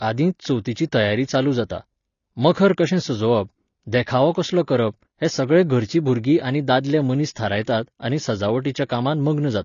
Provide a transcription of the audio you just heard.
आदींच चवथीची तयारी चालू जाता. मखर कशें सजोवप, देखावो कसलो करप हें सगळें घरचीं भुरगीं आनी दादले मनीस थारायतात आनी सजावटीच्या कामांत मग्न